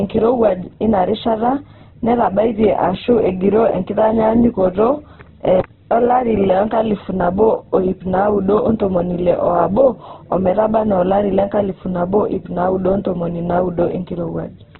enkirowuaj inarishata netabaitie aashu egiroo enkitatanyaanyukoto e 1961-1990 enkirowuaj.